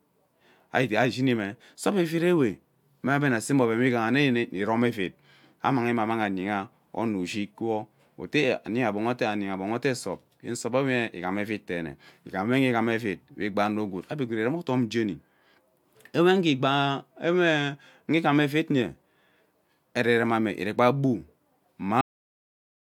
ari gwood ari yeni ume soap evib ewe ebe nna seme oven we ireme we irom evib ammang me immang ayiha ono ushig wo etah anyiha gbang ete soap yeme soap we igham evid deene igham we uge igham evid we egba ano gwood but ebe gwood irem odom jeni ewe nge agbaa ngbe rememe evid nye ereremame ire gba gbu manwe